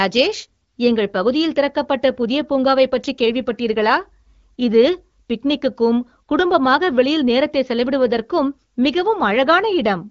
ராஜேஷ், எங்கள் பகுதியில் திறக்கப்பட்ட புதிய பூங்காவைப் பற்றி கேள்விப்பட்டீர்களா? இது பிக்னிக்குக்கும் குடும்பமாக வெளியில் நேரத்தைச் செலவிடுவதற்கும் மிகவும் அழகான இடம்.